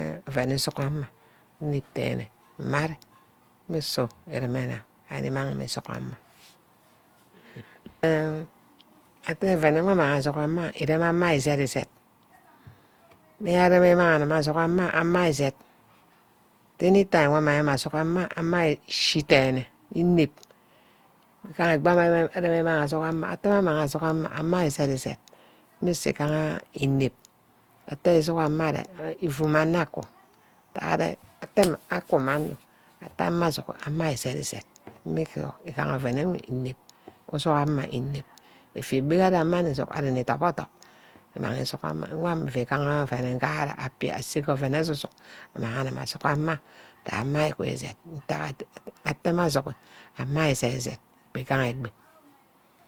oven usuk-ama. nwike derne mmari mmusu ereme nna arí emang-me îsuk-amah. enh atte oven wor amang îjug ama your. nirem ama your ízed-ízed areme imang asuk ama your ama your ezed. anytime amang asuk ama your. ama your eshi den-ner înep igaha ekpowor arí ímang asuk ama. eteme amang asuk ama. ama yoor îzed-îzed mmusu îgaha inep atte ísuk ama arear ívom mme eino aku. atte aku mma onor atte ama asukhí aku mme onor ama your ízed-ízed. mmusu ígane oven usuhu'ama înep. efí egb wo je ari ama nni jug. ari nni dop or dop e mag ísughama. wanì ífu ganha oven îgaha appi asa ke oven asu-suk amang agiba asuk ama. ama your íkízed. Ntaiha atte mme asukhi ama your îzed-îzed egbi gaha egbi